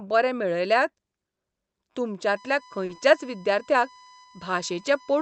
बरे मेळयल्यात? तुमच्यांतल्या खंयच्याच विद्यार्थ्याक भाशेचें पडून